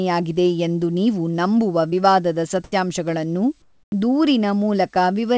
ಎಂದು ನೀವು ನಂಬುವ ವಿವಾದದ ಸತ್ಯಾಂಶಗಳನ್ನು ದೂರಿನ ಮೂಲಕ